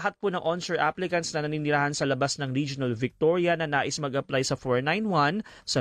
lahat po ng onshore applicants na naninirahan sa labas ng Regional Victoria na nais mag-apply sa 491 sa